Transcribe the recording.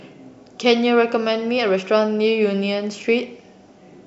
can you recommend me a restaurant near Union Street